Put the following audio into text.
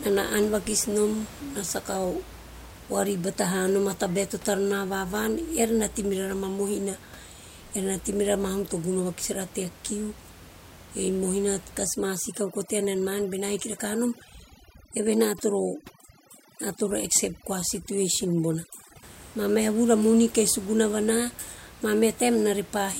enana ann vakis nom suku venei enana ann vakisnom ena saka wari bata hanom a tabae to tara na va van era na tei mirara ama mohina eara na tei merara amahum to gono vakis rara tea kiu, ei mohina kas ma si kaukau tean ean ma an, bena hiki rakahanom, evehe ena toro accept koa situation bona. Mameha vuri a moni kahi suguna a vana, mameha taim ena repa